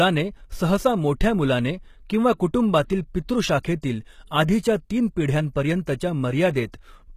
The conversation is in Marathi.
मुलाने, सहसा मोठ्या मुलाने किंवा कुटुंबातील पितृशाखेतील, आधीच्या तीन पिढ्यांपर्यंतच्या मर्यादेत,